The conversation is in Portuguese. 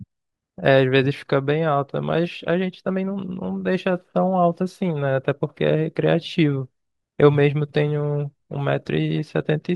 É, às vezes fica bem alta, mas a gente também não, não deixa tão alta assim, né? Até porque é recreativo. Eu mesmo tenho um metro e setenta e